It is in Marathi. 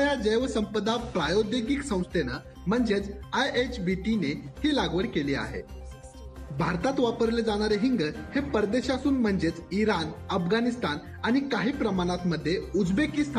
जैवसंपदा प्रायोगिक संस्थेनं म्हणजेच आय एच बी टीने ही लागवड केली आहे भारतात वापरले जाणारे हिंग हे परदेशातून म्हणजेच इराण अफगाणिस्तान आणि काही प्रमाणात मध्ये उझबेकिस्तानातून